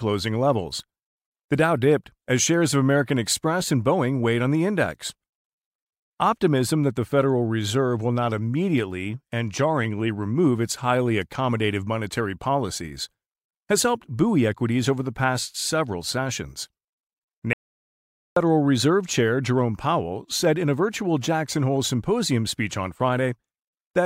closing levels. The Dow dipped as shares of American Express and Boeing weighed on the index. Optimism that the Federal Reserve will not immediately and jarringly remove its highly accommodative monetary policies has helped buoy equities over the past several sessions. Federal Reserve Chair Jerome Powell said in a virtual Jackson Hole symposium speech on Friday that